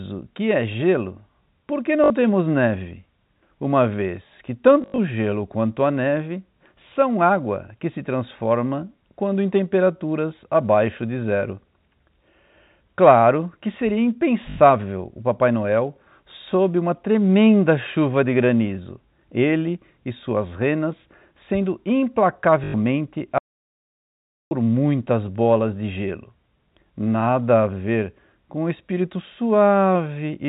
que é gelo, por que não temos neve? Uma vez que tanto o gelo quanto a neve são água que se transforma quando em temperaturas abaixo de zero. Claro que seria impensável o Papai Noel sob uma tremenda chuva de granizo, ele e suas renas sendo implacavelmente por muitas bolas de gelo nada a ver com o espírito suave e